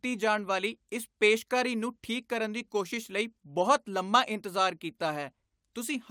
ਜਾਣ ਵਾਲੀ ਇਸ ਪੇਸ਼ਕਾਰੀ ਨੂੰ ਠੀਕ ਕਰਨ ਦੀ ਕੋਸ਼ਿਸ਼ ਲਈ ਬਹੁਤ ਲੰਮਾ ਇੰਤਜ਼ਾਰ ਕੀਤਾ ਹੈ। ਤੁਸੀਂ